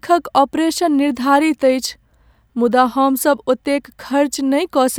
आँखिक ऑपरेशन निर्धारित अछि मुदा हमसभ ओतेक खर्च नहि कऽ